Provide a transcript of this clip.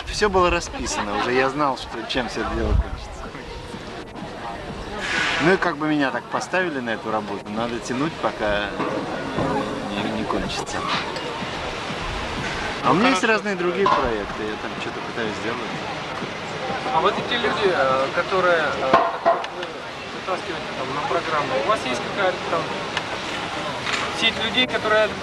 все было расписано уже, я знал, что, чем все это дело кончится. Ну и как бы меня так поставили на эту работу, надо тянуть, пока не, не кончится. А у меня есть разные другие проекты, я там что-то пытаюсь сделать. А вот эти люди, э, которые э, вытаскиваете там на программу, у вас есть какая-то там сеть людей, которые